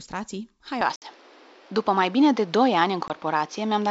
ilustrații haioase. După mai bine de 2 ani în corporație, mi-am dat